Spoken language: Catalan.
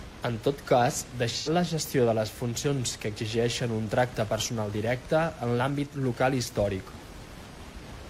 En tot cas, deixant la gestió de les funcions que exigeixen un tracte personal directe en l'àmbit local històric.